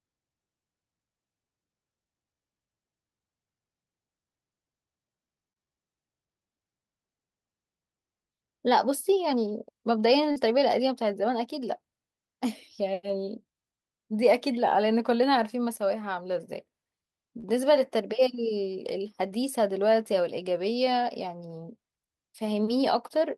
لا بصي يعني مبدئيا التربية القديمة بتاعت زمان اكيد لا يعني دي اكيد لا لان كلنا عارفين مساوئها عاملة ازاي بالنسبة للتربية ال- الحديثة دلوقتي او الايجابية يعني فهميني اكتر